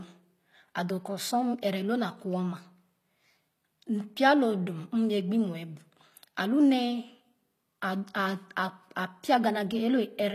a doo kor sur ɛrɛ lo na ko ama pya lo dum m yie gbo mue bu alu nee a ca a piaga naghe loo e ɛrɛ